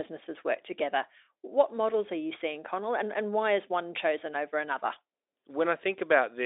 businesses work together? What models are you seeing, Connell, and, and why is one chosen over another? When I think about